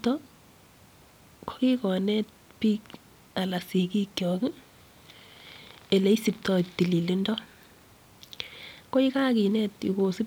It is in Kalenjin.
ko kikonet biik anan sigik chok, ele isiptoi tililindo, ko yikakinet oleisiptoi